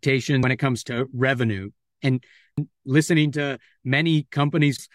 expectations when it comes to revenue. And been listening to many companies'